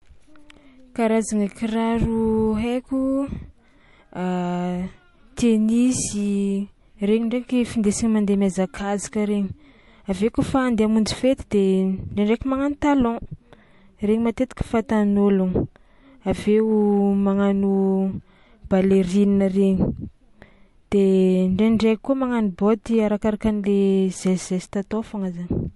Karazagna kiraro haiko: tenisy, regny ndraiky findesina mandeha mihazakazaka regny; avy eo kaofa andeha hamonjy fety de ndraindraiky magnano talon, regny matetiky fatan'ôlogno, avy eo magnano ballerine regny de ndraindraiky koa magnano baoty arakaraka an'le zesizesita atao foagna zany.